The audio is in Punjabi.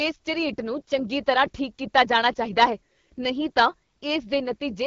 ਇਸ ਝਰੀਟ ਨੂੰ ਚੰਗੀ ਤਰ੍ਹਾਂ ਠੀਕ ਕੀਤਾ ਜਾਣਾ ਚਾਹੀਦਾ ਹੈ, ਨਹੀਂ ਤਾਂ ਇਸ ਦੇ ਨਤੀਜੇ